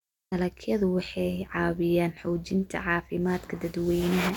Dalagyadu waxay caawiyaan xoojinta caafimaadka dadweynaha.